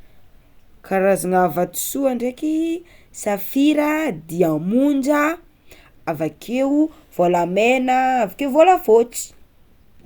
Karazagna vatosoa ndraiky: safira, diamondra, avakeo, vôlamena avakeo vôlafôtsy.